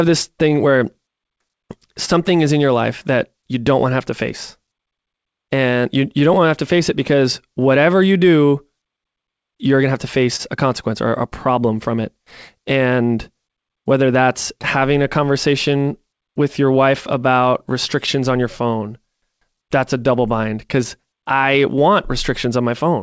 have this thing where something is in your life that you don't want to have to face. And you, you don't want to have to face it because whatever you do, you're going to have to face a consequence or a problem from it. And whether that's having a conversation with your wife about restrictions on your phone, that's a double bind because I want restrictions on my phone.